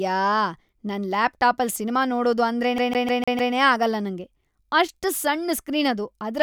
ಅಯ್ಯಾ.. ನನ್ ಲ್ಯಾಪ್ಟಾಪಲ್ ಸಿನ್ಮಾ ನೋಡೋದು ಅಂದ್ರೇನೇ ಆಗಲ್ಲ ನಂಗೆ. ಅಷ್ಟ್‌ ಸಣ್ಣು ಸ್ಕ್ರೀನ್‌ ಅದು..